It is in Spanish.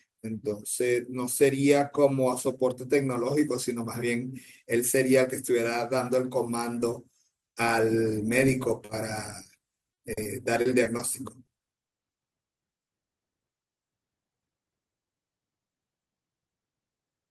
Entonces no sería como a soporte tecnológico, sino más bien él sería el que estuviera dando el comando al médico para eh, dar el diagnóstico.